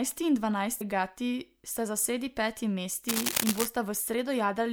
enajsti in dvanajsti regati sta zasedi peti mesti in bosta v sredo jadrali